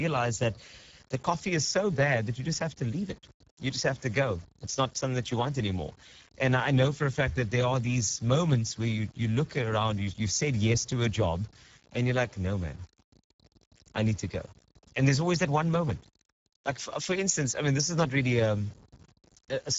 realize that the coffee is so bad that you just have to leave it. You just have to go. It's not something that you want anymore. And I know for a fact that there are these moments where you, you look around, you, you've said yes to a job, and you're like, no, man, I need to go. And there's always that one moment. Like, for, for instance, I mean, this is not really. a. Um, a